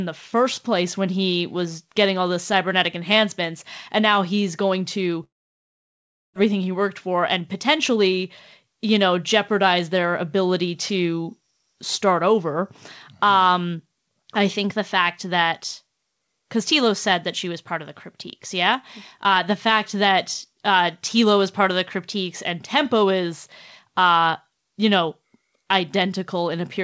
the first place when he was getting all the cybernetic enhancements, and now he's going to everything he worked for and potentially, you know, jeopardize their ability to start over. Um, I think the fact that because Tilo said that she was part of the Cryptiques, yeah. Uh, the fact that uh, Tilo is part of the Cryptiques and Tempo is, uh, you know, identical in appearance